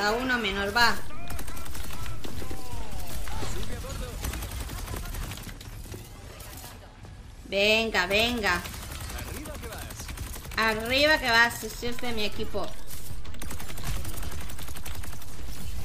uno Menos va Venga, venga. Arriba que vas. Arriba que vas, ese es de mi equipo.